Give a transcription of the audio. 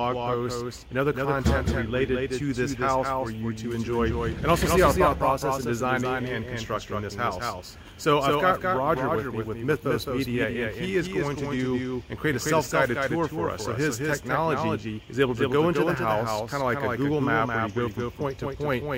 blog posts, and other content related to this house for you to enjoy and also see our thought process in designing and constructing this house. So I've got Roger with me with Mythos Media and he is going to do and create a self-guided tour for us. So his technology is able to go into the house, kind of like a Google map where you go from point to point